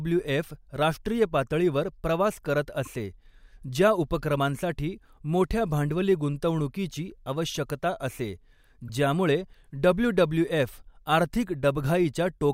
राष्ट्रीय पातळीवर प्रवास करत असे, ज्या उपक्रमांसाठी मोठ्या भांडवली गुंतवणुकीची आवश्यकता असे, ज्यामुळे डब्लू.डब्लू.एफ. आर्थिक डबघाईच्या